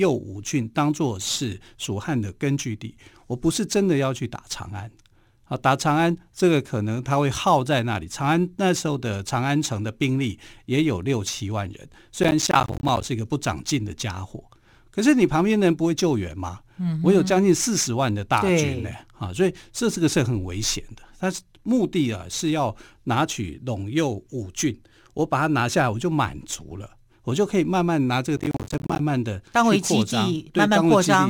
右五郡当做是蜀汉的根据地。我不是真的要去打长安啊！打长安这个可能他会耗在那里。长安那时候的长安城的兵力也有六七万人，虽然夏侯茂是一个不长进的家伙，可是你旁边的人不会救援吗？嗯，我有将近四十万的大军呢啊，所以这是个是很危险的。但是目的啊是要拿取陇右五郡，我把它拿下来，我就满足了，我就可以慢慢拿这个地方，我再慢慢的为扩张，对，慢扩张，